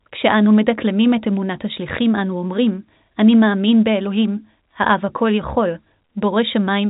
כשאנו מדקלמים את אמונת השליחים, אנו אומרים, אני מאמין באלוהים, האב הכל יכול, בורא שמיים